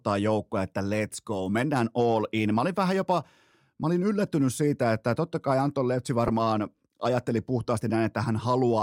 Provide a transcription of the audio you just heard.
joukkoa, että let's go, mennään all in. Mä olin vähän jopa, mä olin yllättynyt siitä, että totta kai Anton Lepsi varmaan – ajatteli puhtaasti näin, että hän haluaa